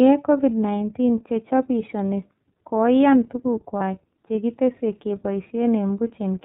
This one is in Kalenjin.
Covid-19 chechobishoni koyani tuguk kwai chekitesyi keboishee eng boch eng